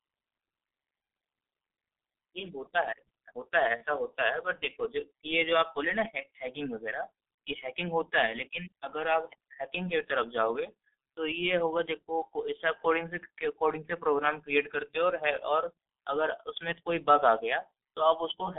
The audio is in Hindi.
ये होता है होता है ऐसा होता है बट देखो जो ये जो आप बोले ना है, हैकिंग वगैरह ये हैकिंग होता है लेकिन अगर आप हैकिंग की तरफ जाओगे तो ये होगा देखो को, इससे आप कोडिंग से कोडिंग से प्रोग्राम क्रिएट करते हो और है और अगर उसमें कोई बग आ गया तो आप उसको